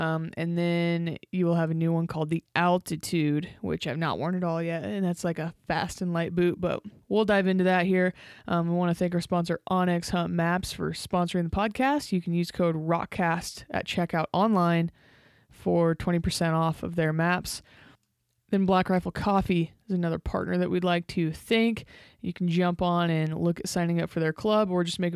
Um, and then you will have a new one called the Altitude, which I've not worn at all yet. And that's like a fast and light boot, but we'll dive into that here. Um, I want to thank our sponsor, onX Hunt Maps, for sponsoring the podcast. You can use code ROKCAST at checkout online for 20% off of their maps. Then Black Rifle Coffee is another partner that we'd like to thank. You can jump on and look at signing up for their club or just make a